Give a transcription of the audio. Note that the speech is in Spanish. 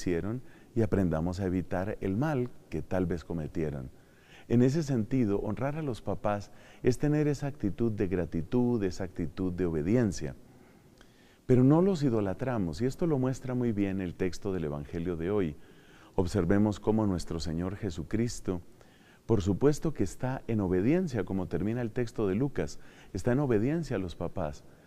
hicieron y aprendamos a evitar el mal que tal vez cometieron. En ese sentido, honrar a los papás es tener esa actitud de gratitud, esa actitud de obediencia. Pero no los idolatramos, y esto lo muestra muy bien el texto del Evangelio de hoy. Observemos cómo nuestro Señor Jesucristo, por supuesto que está en obediencia, como termina el texto de Lucas, está en obediencia a los papás,